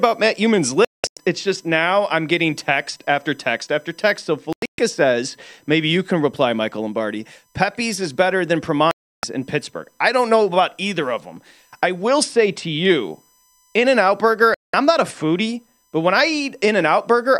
about Matt Youmans' list, it's just now I'm getting text after text after text. So, Fallica says, maybe you can reply, Michael Lombardi. Pepe's is better than Primanti's in Pittsburgh. I don't know about either of them. I will say to you, In and Out Burger, I'm not a foodie but when I eat In and Out Burger,